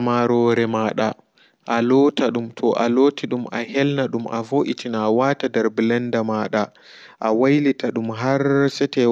samarore mada alota dum toa loti dum ahelna dum a wo'itina a wata nder ɓlender mada awailita dum harr sete